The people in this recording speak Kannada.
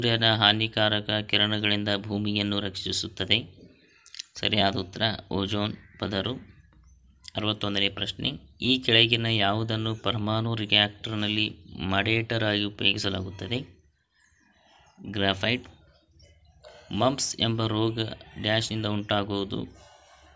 ಸೂರ್ಯನ ಹಾನಿಕಾರಕ ಕಿರಣಗಳಿಂದ ಭೂಮಿಯನ್ನು ರಕ್ಷಿಸುತ್ತದೆ ಸರಿಯಾದ ಉತ್ತರ ಓಜೋನ್ ಪದರು ಅರವತ್ತೊಂದನೇ ಪ್ರಶ್ನೆ ಈ ಕೆಳಗಿನ ಯಾವುದನ್ನು ಪರಮಾಣು ರಿಯಾಕ್ಟರ್ನಲ್ಲಿ ಮಡೇಟರ್ ಆಗಿ ಉಪಯೋಗಿಸಲಾಗುತ್ತದೆ ಗ್ರಾಫೈಟ್ ಮಂಪ್ಸ್ ಎಂಬ ರೋಗ ಡ್ಯಾಶ್ನಿಂದ ಉಂಟಾಗುವುದು